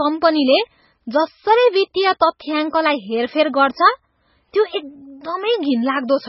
कम्पनीले जसरी वित्तीय तथ्याङ्कलाई हेरफेर गर्छ, त्यो एकदमै घिनलाग्दो छ।